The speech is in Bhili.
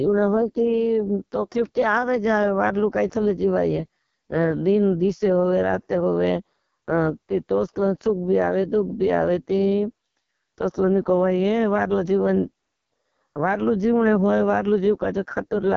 जीवने होती, तो ख्लिप्ते आवे जावे, वार्लू काई थले जीवने होती दिन, दिसे होगे, राते होगे। तोस्लन सुख भी आवे, दुख भी आवे ती तोस्लन को बाईये, वार्लू जीवने होगे, वार्लू जीवने काई थले जीवने